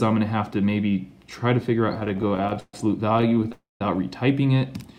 I'm going to have to maybe try to figure out how to go absolute value without retyping it.